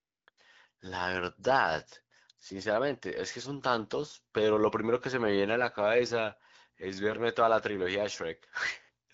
La verdad, sinceramente, es que son tantos, pero lo primero que se me viene a la cabeza es verme toda la trilogía de Shrek.